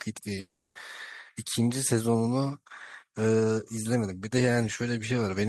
Game'in. İkinci sezonunu e, izlemedim. Bir de yani şöyle bir şey var.